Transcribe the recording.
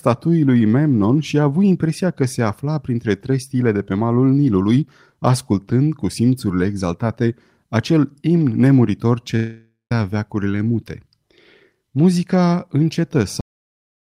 statuii lui Memnon și a avut impresia că se afla printre trestiile de pe malul Nilului, ascultând cu simțurile exaltate acel imn nemuritor ce veacurile mute. Muzica încetă sau degrabă